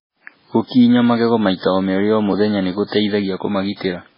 Gúkinya magego maita merĩ o mũthenya nĩ gũteithagia kũmagitĩra.